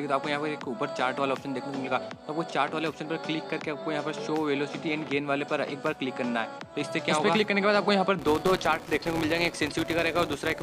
तो आपको यहाँ पर एक ऊपर चार्ट वाला ऑप्शन देखने को मिलेगा तो आपको चार्ट वाले ऑप्शन पर क्लिक करके आपको यहाँ पर शो वेलोसिटी एंड गेन वाले पर एक बार क्लिक करना है तो इससे क्या होगा क्लिक करने के बाद आपको यहाँ पर दो दो चार्ट देखने को मिल जाएंगे एक सेंसिटिविटी का रहेगा और दूसरा एक